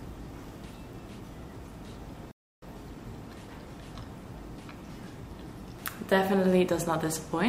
Definitely does not disappoint.